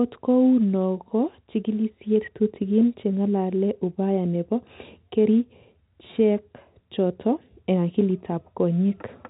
kou no ko chikilisyet tutigin che ng'alale ubaya nebo kerichekchoto eng akilit ab kwonyik